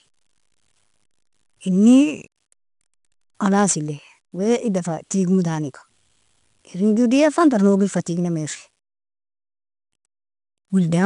inni khalasilli wae idan fa tigmou taniga, irin ju diefan tar no'gil fa tigname iir,